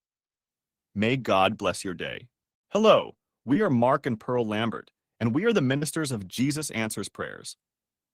May God bless your day. Hello, we are Mark and Pearl Lambert, and we are the ministers of Jesus Answers Prayers.